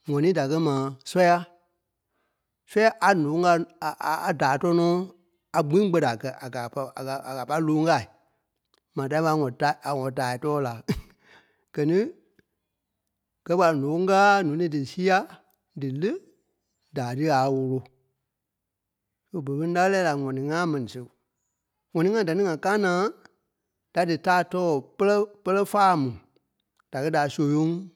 ŋɔni da kɛ́ ma sɔ́ya. Sɔ́ya a ǹóŋ kaa a- a- a daa tɔɔ nɔ́ a gbîŋ kpɛtɛ a kɛ̀- a ka- a pɔri a ka - a kɛ̀ a pâi lóŋ kâai, maa tãi a ŋɔtaa- a ŋɔtaai tɔ̂ɔ la. Gɛ̀ ní gɛ́ gbe a ǹóŋ káa, ǹonîi dí sía, dí lí, daai tí a wólo. So berei ɓe láa lɛɛi la ŋɔni-ŋa mɛni su. ŋɔni-ŋa da-ni ŋa káa naa da dítaa tɔ́ɔ pɛ́rɛ- pɛrɛ fâaŋ mu. Da kɛ̂ da soyɔŋ.